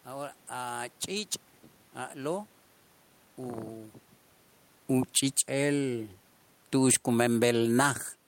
ahora a' ch'iich' a'lo' uch'iich'el tu'ux kumenb'el naj